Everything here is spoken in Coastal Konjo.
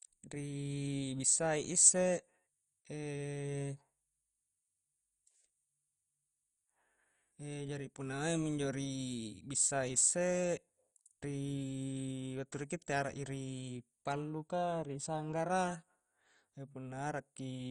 Rii bissai isse jari punna maing mi injo ri bissai isse rii battu ri gitte arak i ri pallu ka ri sanggara, e punna